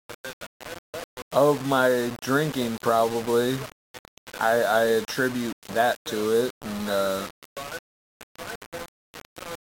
of my drinking, probably. I, I attribute that to it, and uh,